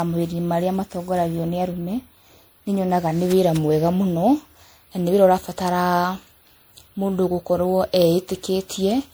mawĩra-inĩ marĩa matongoragio nĩ arũme, nĩ nyonaga nĩ wĩra mwega mũno, na nĩ wĩra ũrabatara mũndũ gũkorwo eĩtĩkĩtie,